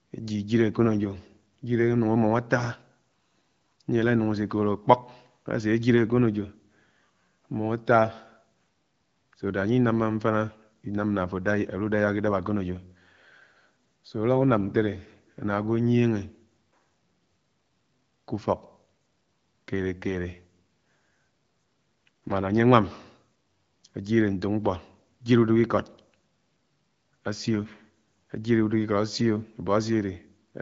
ènyiñyilé àlónejó, anyilé ànúng àmúm atáa. àlá ènúgó sé ekoõd àkpọk asényilé àkõnejó ámúm àtaã, ánye inámá mfìná né afó àlú ùdàyákìdáp akonejó. ulọk ùnám aná ágwo enyiné kú-ufọk kélé-kélé man añye ánwám ayile ñtók mkpọ ànyilé ùdúkikọd àsió àbóasii adé,